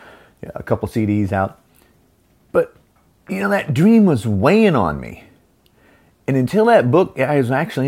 you know, a couple CDs out. But you know, that dream was weighing on me, and until that book I was actually